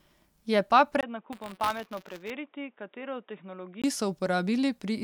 Je pa pred nakupom pametno preveriti, katero od tehnologij so uporabili pri